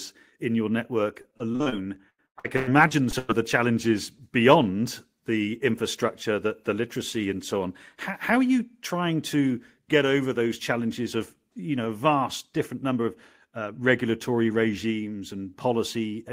in your network alone. I can imagine some of the challenges beyond the infrastructure, the, the literacy, and so on. How, how are you trying to get over those challenges of you know vast different number of uh, regulatory regimes and policy